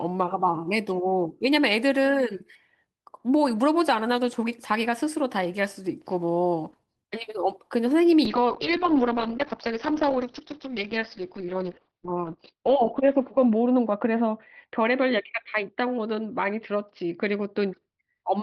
엄마가 망안 해도. 왜냐면 애들은 뭐 물어보지 않아도 조기, 자기가 스스로 다 얘기할 수도 있고 뭐 아니면 어, 그냥 선생님이 이거 1번 물어봤는데 갑자기 3, 4, 5, 6 쭉쭉쭉 얘기할 수도 있고 이러니까 어 그래서 그건 모르는 거야 그래서 별의별 얘기가 다 있다고는 많이 들었지 그리고 또 이제